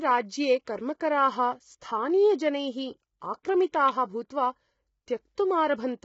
राज्ये कर्मकराः स्थानीयजनैः आक्रमिताः भूत्वा त्यक्तुम् आरभन्त।